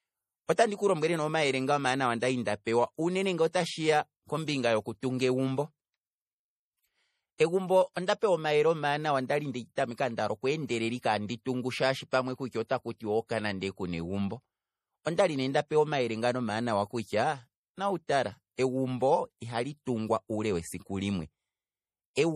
otandi ku lombwele ne omayele ngoo mawanawa ndali nda pewa, uunene ngoo ta tshiya kombinga yoku tunga egumbo, egumbo onda pewa omayele omaanawa kwali ndeli tameka ndaala okweendelela ike andi tungu shaashi pamwe otaku tiwa okana ndee kuna egumbo, ondali ne nda pewa omayele ngano omaanawa kutya, mau tala, egumboo ihali tungwa uule wesiku limwe,